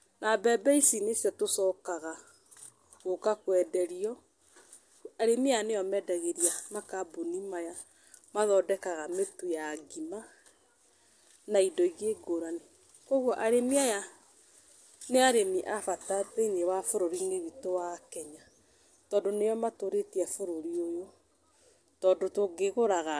na mbembe ici nĩcio tũcoka gũka kwenderio, arĩmi aya nĩo mendagĩria makambũni maya mathondekaga mĩtu ya ngima, na indo ingĩ ngũrani. Kuoguo arĩmi aya nĩ arĩmi a bata thĩiniĩ wa bũrũri-inĩ witũ wa Kenya, tondũ nĩo matũrĩtie bũrũri ũyũ, tondũ tũngĩgũraga